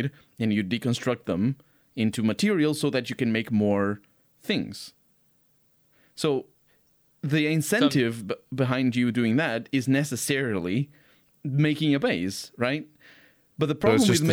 and you deconstruct them into materials so that you can make more things. So the incentive Some... b- behind you doing that is necessarily making a base, right? But the problem so with